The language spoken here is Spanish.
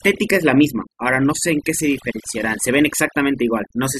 estética es la misma. Ahora no sé en qué se diferenciarán, se ven exactamente igual. No sé